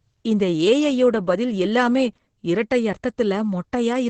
இந்த ஏ.ஐ. யோட பதில் எல்லாமே, இரட்டை அர்த்தத்துல மொட்டயா